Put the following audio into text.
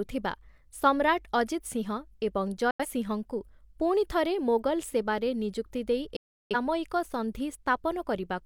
କରୁଥିବା, ସମ୍ରାଟ ଅଜିତ ସିଂହ ଏବଂ ଜୟ ସିଂହଙ୍କୁ ପୁଣି ଥରେ, ମୋଗଲ ସେବାରେ ନିଯୁକ୍ତି ଦେଇ ସାମୟିକ ସନ୍ଧି ସ୍ଥାପନ କରିବାକୁ